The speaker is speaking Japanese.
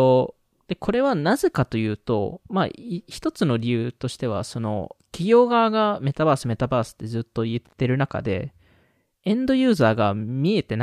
と、で、これはなぜかというと、まあ、一つの理由としては、その、企業側がメタバース、メタバースってずっと言ってる中で、エンドユーザーが見えてな